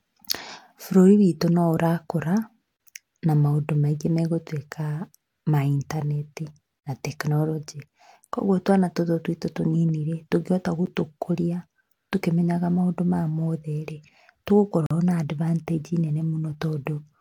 Bũrũri witũ no ũrakũra, na maũndũ maingĩ megũtuĩka ma intaneti na tekinoronjĩ. Koguo twana tũtũ tuitũ tũnini-rĩ tũngĩhota gũtũkũria tũkĩmenyaga maũndũ maya mothe-rĩ tũgũkorwo na advantages nene mũno tondũ,